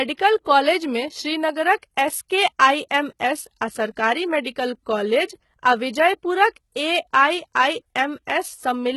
Medical कॉलेजमे श्रीनगरक SKIMS. आ सरकारी मेडिकल कॉलेज आ विजयपुरक ए.आइ.आइ.एम.एस सम्मिलित